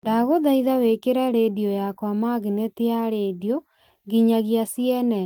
ndagũthaitha wĩkĩre rĩndiũ yakwa magineti ya rĩndiũ nginyagia c.n.n